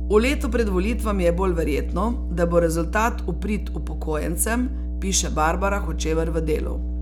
V letu pred volitvami je bolj verjetno, da bo rezultat v prid upokojencem, piše Barbara Hočevar v Delu.